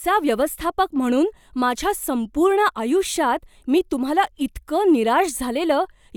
व्यवस्थापक म्हणून माझ्या संपूर्ण आयुष्यात मी तुम्हाला इतकं निराश झालेलं